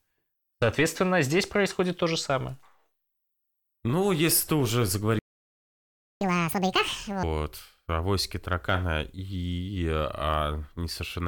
Соответственно, здесь происходит то же самое. Ну, если ты уже заговорил о слабовиках, вот, о войске таракана и о